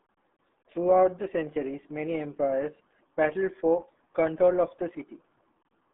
Throughout the centuries, many empires battled for control of the city.